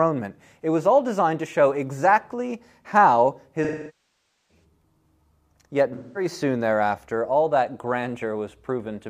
enthronement, it was all designed to show exactly how his Yet soon thereafter, all that grandeur was proven to